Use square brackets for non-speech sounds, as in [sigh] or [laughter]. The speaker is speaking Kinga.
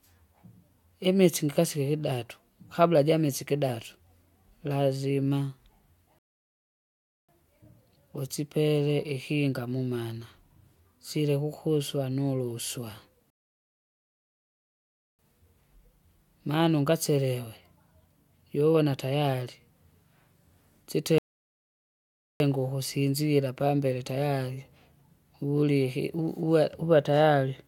Imisingi ngasi ihidatu, kabla jamise ikidatu, lazima, [noise] usipele ihinga mumana, sile kukuswa. Maana ungaselewe juvona tayari, sitenguku sinzira pambele tayari, uhuliki u- uva- uvatayari,